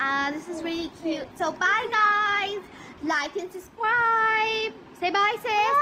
uh, this is really cute. So bye guys. Like and subscribe. Say bye sis.